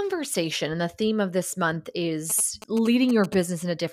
conversation and the theme of this month is leading your business in a different